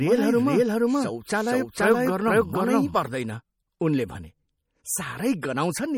मलाई रेलहरूमा शौचालय प्रयोग गर्न मनै पर्दैन, उनले भने, "साह्रै गन्हाउँछन्